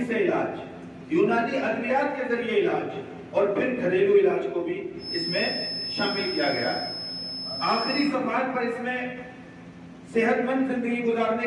से इलाज यूनानी अद्वियात के जरिए इलाज और फिर घरेलू इलाज को भी इसमें शामिल किया गया आखिरी सफात पर इसमें सेहतमंद जिंदगी गुजारने